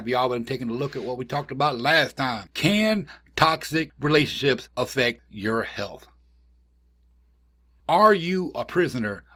y'all been taking a look at what we talked about last time? Can toxic relationships affect your health? Are you a prisoner